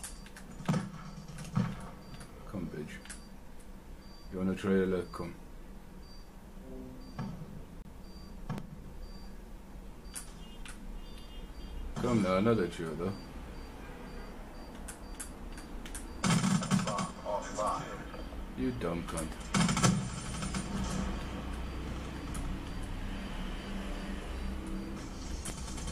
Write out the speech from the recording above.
the trailer come. Come now, another trailer. You dumb cunt.